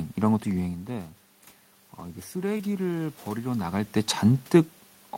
이런 것도 유행인데 어, 이게 쓰레기를 버리러 나갈 때 잔뜩 어,